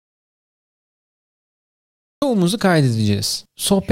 Şovumuzu kaydedeceğiz. Sohbet